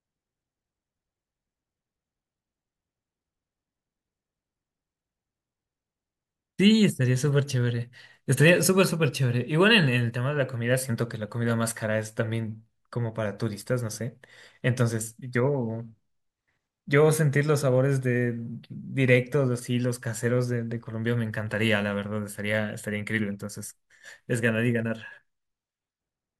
Sí, estaría súper chévere. Estaría súper, súper chévere. Igual en, en el tema de la comida, siento que la comida más cara es también como para turistas, no sé. Entonces, yo, yo sentir los sabores de directos, así, los caseros de, de Colombia me encantaría, la verdad, estaría, estaría increíble. Entonces, es ganar y ganar.